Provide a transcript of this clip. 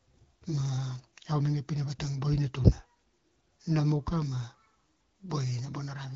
Ma iau mainge pina vatang boina tuna. Nam uka ma, boina bona ravian.